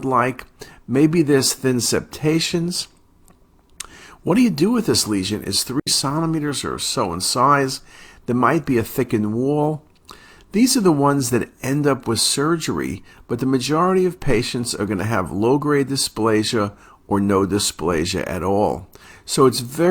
like. Maybe there's thin septations. What do you do with this lesion? It's three centimeters or so in size. There might be a thickened wall. These are the ones that end up with surgery, but the majority of patients are going to have low grade dysplasia or no dysplasia at all. So it's very,